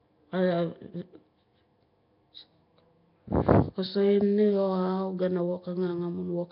xo ka soim ni how gana wokim amun wok